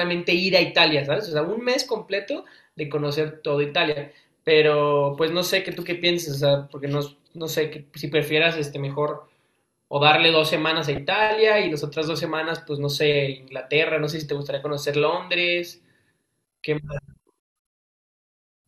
solamente ir a Italia, ¿sabes? O sea, un mes completo de conocer todo Italia. Pero pues no sé qué tú qué piensas, o sea, porque no, no sé que- si prefieras este mejor o darle dos semanas a Italia y las otras dos semanas, pues no sé, Inglaterra, no sé si te gustaría conocer Londres, qué más.